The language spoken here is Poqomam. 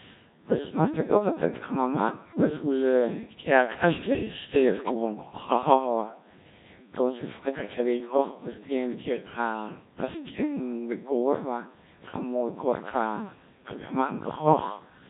pues mas ke todo qate't qamama' pues wila k'eh ak'al ke x'eesja koon qahoj va toonses qak'achariik hoj pues tiene ke qaa qasik'im rikoor va qa'mood rikoor qak'amam ka hoj